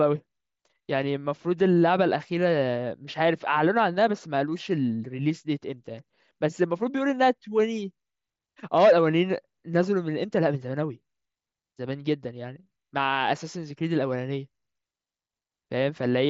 قوي يعني المفروض اللعبة الأخيرة مش عارف أعلنوا عنها بس ما قالوش الريليس ديت امتى بس المفروض بيقولوا إنها 20 اه الأولانيين نزلوا من امتى لا من زمان أوي زمان جدا يعني مع أساسنز كريد الأولانية فاهم فاللي هي